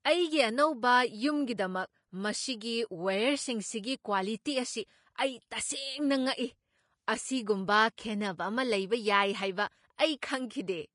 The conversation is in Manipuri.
ꯑꯩꯒꯤ ꯑꯅꯧꯕ ꯌꯨꯝꯒꯤꯗꯃꯛ ꯃꯁꯤꯒꯤ ꯋꯥꯏꯌꯔꯁꯤꯡꯁꯤꯒꯤ ꯀ꯭ꯋꯥꯂꯤꯇꯤ ꯑꯁꯤ ꯑꯩ ꯇꯁꯦꯡꯅ ꯉꯛꯏ ꯫ ꯑꯁꯤꯒꯨꯝꯕ ꯈꯦꯠꯅꯕ ꯑꯃ ꯂꯩꯕ ꯌꯥꯏ ꯍꯥꯏꯕ ꯑꯩ ꯈꯪꯈꯤꯗꯦ!